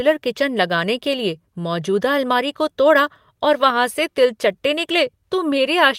kitchen लगाने के लिए मौजूदा अलमारी को तोड़ा और वहाँ से तिलचट्टे निकले तो मेरे